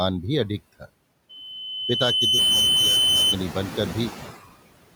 मान भी अधिक था पिता के दुश्मन की अर्धांगनी बनकर भी